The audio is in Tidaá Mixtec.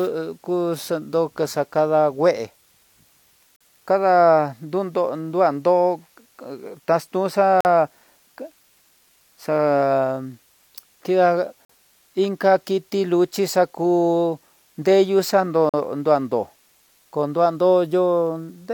ku xandoka xakada ngué, kada nduan xandó akuxa di'á inka kiti luxhi xakó, ndeyo xandó ndando kondandoyo ndé